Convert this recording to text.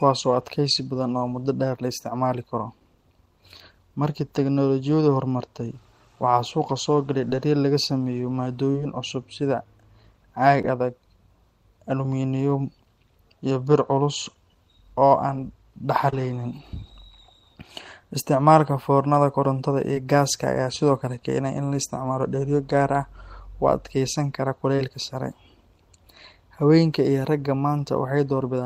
kuwaas oo adkeysi badan oo muddo dheer la isticmaali karo. Markii tignoolajiyadu horumartay, waxaa suuqa soo galay dheryo laga sameeyo maaddooyin cusub sida caag adag, aluminium, iyo bir culus oo aan daxalaynin. Isticmaalka foornada korontada iyo gaaska ayaa sidoo kale keenay in la isticmaalo dheryo gaar ah oo u adkeysan kara kulaylka sare. Haweenka iyo ragga maanta waxay door bidaan